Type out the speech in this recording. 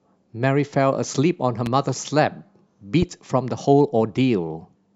Mary fell asleep on her mother's lap beat from the whole ordeal